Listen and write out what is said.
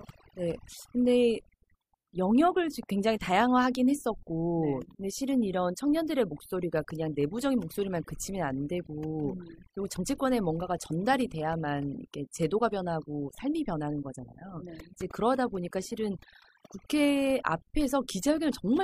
네. 근데 영역을 굉장히 다양화하긴 했었고 네. 근데 실은 이런 청년들의 목소리가 그냥 내부적인 목소리만 그치면 안 되고 음. 결국 정치권에 뭔가가 전달이 돼야만 이렇게 제도가 변하고 삶이 변하는 거잖아요. 네. 이제 그러다 보니까 실은 국회 앞에서 기자회견을 정말